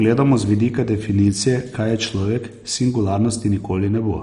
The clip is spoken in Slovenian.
pogledamo z vidika definicije, kaj je človek, singularnosti nikoli ne bo.